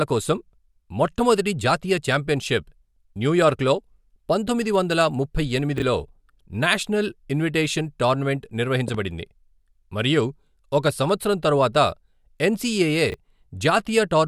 కోసం మొట్టమొదటి జాతీయ ఛాంపియన్షిప్, న్యూయార్క్లో పంతొమ్మిది వందల ముప్పై ఎనిమిదిలో నేషనల్ ఇన్విటేషన్ టోర్నమెంట్ నిర్వహించబడింది మరియు ఒక సంవత్సరం తరువాత ఎన్సిఏఏ జాతీయ